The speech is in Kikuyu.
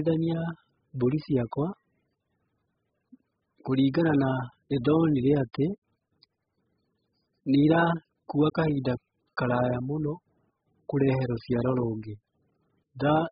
mbũri ciakwa, kũringana na, nĩndonire atĩ, nĩ irakua kahinda karaya mũno, kũrehe rũciaro rũngĩ.